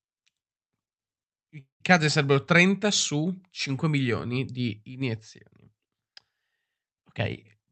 I casi sarebbero 30 su 5 milioni di iniezioni. Ok,